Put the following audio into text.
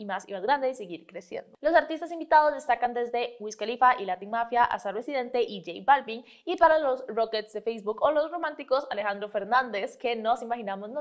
más y más grande y seguir creciendo. Los artistas invitados destacan desde Wiz Khalifa y Latin Mafia hasta Residente y J Balvin, y para los Rockets de Facebook o los románticos, Alejandro Fernández, que nos imaginamos no